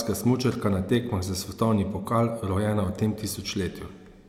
smučarka na tekmah za svetovni pokal, rojena v tem tisočletju.